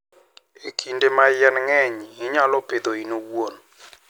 E kinde ma yien ng'eny, inyalo pidhogi in iwuon.